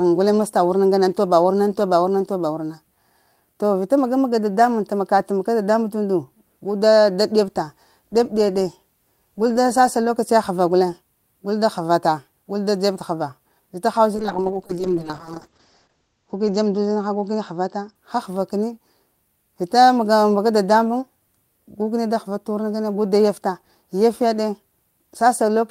ghən guleŋ məsta wurna ŋ toba wurna, to vita maga-maga dadamuŋ vita tam ka ɗa tamka dadamuŋ t'undu guda guda ɗiyabta ɗab-ɗiyaɗe gul da sasa lokacin ya həva gulen gul da həvata gul da dzeb həva vita haha uzinagh ma gu ka dzeb nda na ghaŋa gu kəni dzəb nda uzinha gu kəni həvata, hahəva va kəni, vita ta ma ka ta maka dada muŋ, gu kəni da həva t'wurna ngone gu da yafta, yafya ɗe sasa